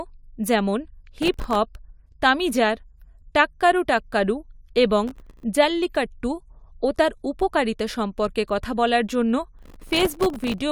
যেমন হিপহপ তমিজার টাক্কারু টাক্কারু, এবং জাল্লিকাট্টু ও তার উপকারিতা সম্পর্কে কথা বলার জন্য ফেসবুক